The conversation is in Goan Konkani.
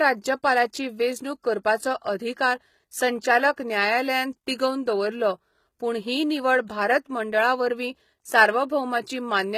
महाराज्यपालाची वेंचणूक करपाचो अधिकार संचालक न्यायालयान तिगोवन दवरलो, पूण ही निवड भारत मंडळावरवीं सार्वभौमाची